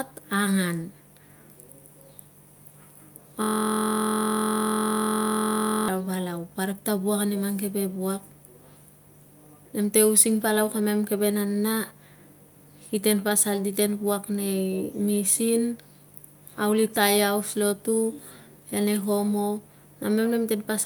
angan. palau, palau, parik ta wuak ani mang keve wuak. Nem te using palau kamem keve nana kiten pasal, kiten wuak nei mission aulitai aus lotu ane komo, namem nemte pasal